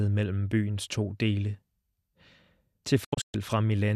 mellem byens to dele. Til forskel fra Milanes